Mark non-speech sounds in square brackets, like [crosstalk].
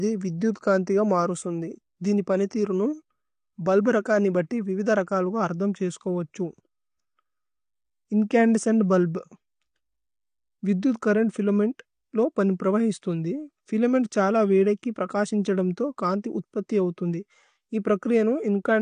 [noise] വിദ്യുധ് കാന്തിഗ। മാരുസുന്ധി ദിനി പനിതിരുനു ബുല്ബ് രഖാനി। ബത്തി വിവിദ രഖലുഗ അര്ധമ് ഛേസുകോവഛു। ഇന്ചന്ദേസ്ചേന്ത് ബുല്ബ് വിദ്യുധ് ചുര്രേന്ത് ഫിലമേന്ത്। ലോ പനിപ്രവഹിസ്ഥുന്ധി ഫിലമേന്ത് ഛല വീദക്കി। പ്രകാശിന്ഛദമ് തോ കാന്ഥി ഉത്പത്തി ഓഉഥുന്ധി। ഇ പ്രക്രിയനു